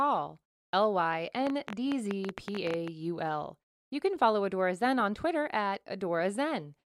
Paul, L Y N D Z P A U L. You can follow Adora Zen on Twitter at Adora Zen.